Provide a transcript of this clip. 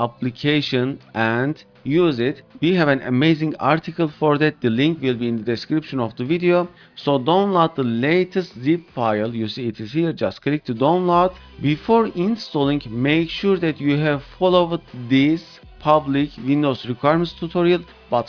application and use it we have an amazing article for that the link will be in the description of the video so download the latest zip file you see it is here just click to download before installing make sure that you have followed these public Windows requirements tutorial but